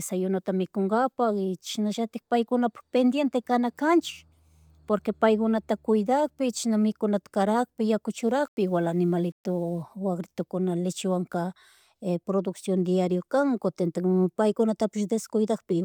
desayunuta mikunkapak y chishnallatik, paykunapuk pendiente kanakachik porque paikunata kuydakpi, chishna mikunata karakpi, yakuchurakpi igual animalito wakritukuna lechewanka, producción diario kan kutitak paikunatapish deskuydagapika